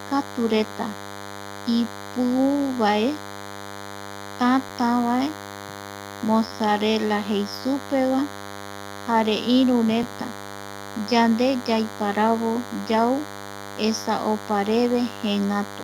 reta, ipuu, vae, tatava, mozarella jei supe va, jare iru reta, yande yaiparavo yau esa opareve jee ngatu